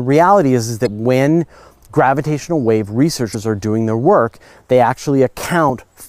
reality is, is that when gravitational wave researchers are doing their work, they actually account